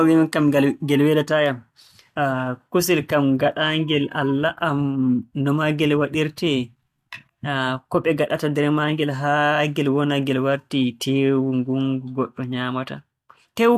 min kam ngal- ngel welataa yam. Kusel kam gaɗaangel, Allah-m. No maa ngel waɗirtee? Ko ɓe ngaɗata nder maagel haa ngel wona ngel wartii teewu ngun ngu goɗɗo nyaamata. Teewu